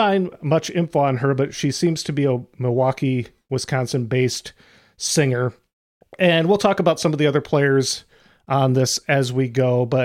find much info on her, but she seems to be a Milwaukee Wisconsin based singer. And we'll talk about some of the other players on this as we go. But